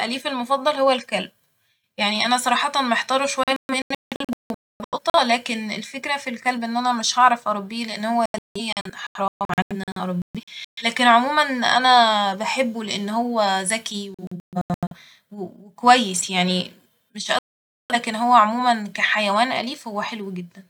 أليف المفضل هو الكلب ، يعني أنا صراحة محتارة شوية ما بين الكلب وما بين القطة لكن الفكرة في الكلب إن أنا مش هعرف أربيه لإن هو دينيا حرام عندي إن أنا أربيه لكن عموما أنا بحبه لإن هو زكي و و و كويس يعني ، مش لكن هو عموما كحيوان أليف هو حلو جدا